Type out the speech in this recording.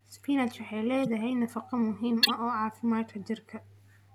Spinachi waxay leedahay nafaqo muhiim ah oo caafimaadka jirka.